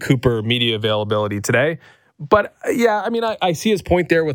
Cooper media availability today. But uh, yeah, I mean, I, I see his point there with